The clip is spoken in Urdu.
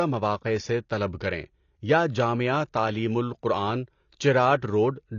مواقع سے طلب کریں یا جامعہ تعلیم القرآن چراٹ روڈ